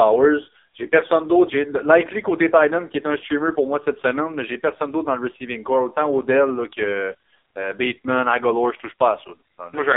Flowers. J'ai personne d'autre. J'ai Likely côté Titan, qui est un streamer pour moi cette semaine, mais j'ai personne d'autre dans le receiving core. Autant Odell que euh, Bateman, Agolor, je touche pas à ça. moi, j'ai un